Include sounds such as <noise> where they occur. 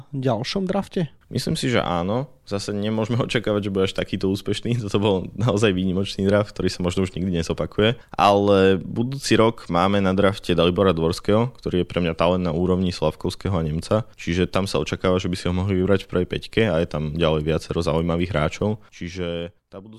ďalšom drafte? Myslím si, že áno. Zase nemôžeme <laughs> očakávať, že bude až takýto úspešný. Toto bol naozaj výnimočný draft, ktorý sa možno už nikdy nesopakuje. Ale budúci rok máme na drafte Dalibora Dvorského, ktorý je pre mňa talent na úrovni Slavkovského a Nemca. Čiže tam sa očakáva, že by si ho mohli vybrať v prvej peťke a je tam ďalej viacero zaujímavých hráčov. Čiže tá